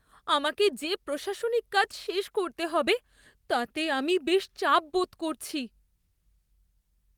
আমাকে যে প্রশাসনিক কাজ শেষ করতে হবে তাতে আমি বেশ চাপ বোধ করছি।